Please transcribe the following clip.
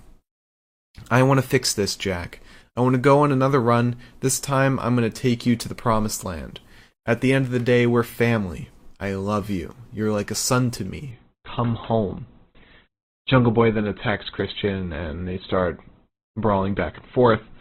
I want to fix this, Jack. I want to go on another run. This time, I'm going to take you to the promised land. At the end of the day, we're family. I love you. You're like a son to me. Come home. Jungle Boy then attacks Christian and they start brawling back and forth